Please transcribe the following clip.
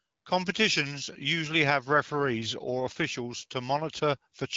Competitions usually have referees or officials to monitor for